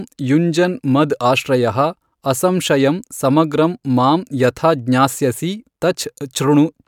ಯುಂಜನ್ ಮದ್ ಆಶ್ರಯಃ ಅಸಂಶಯಂ ಸಮಗ್ರಂ ಮಾಮ್ ಯಥಾ ಜ್ಞಾಸ್ಯಸಿ ತಚ್ ಛೃಣು